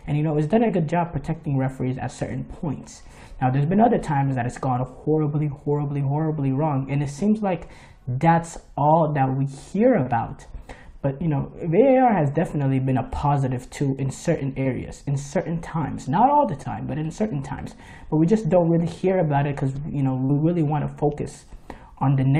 and you know it's done a good job protecting referees at certain points now there's been other times that it's gone horribly horribly horribly wrong and it seems like that's all that we hear about but you know, VAR has definitely been a positive too in certain areas, in certain times. Not all the time, but in certain times. But we just don't really hear about it because you know we really want to focus on the